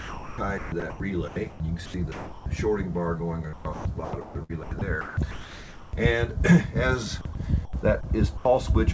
which are tied to that relay, and you can see the shorting bar going across the bottom of the relay there. And as that is pulse switch